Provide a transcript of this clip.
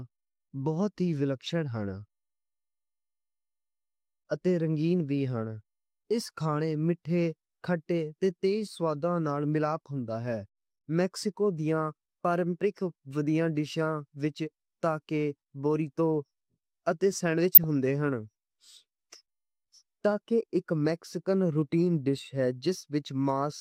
بہت ہی وکھرا اَتے رنگین وی ہے۔ اِس کھانے مِٹھے کھٹے تیز سواد نال ملاپ ہوندا ہے۔ میکسیکو دیاں پرمپرائیں جُڑی ڈِشاں وِچ ٹاکے بولیتو ہوندے ہن۔ ٹاکو اِک میکسیکن روٹین ڈِش اے۔ جس وِچ ماس